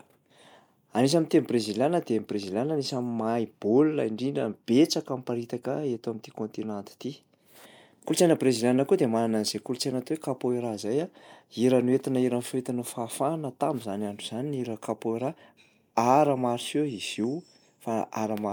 Anisan'ny miteny breziliana de ny breziliana anisan'ny mahay baolina indrindra, betsaka miparitaka eto amin'ity kontinanta ity. Kolontsaina breziliana koa dia manana an'zay kolontsaina atao hoe capoeira izay a, hira noentina- hira foentina fahafahana tam'zany andro zany ny hira capoeira, arts martiaux izy io fa arts